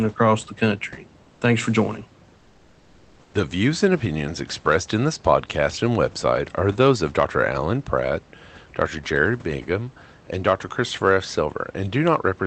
across the country. Thanks for joining. The views and opinions expressed in this podcast and website are those of Dr. Alan Pratt, Dr. Jared Bigham, and Dr. Christopher F. Silver, and do not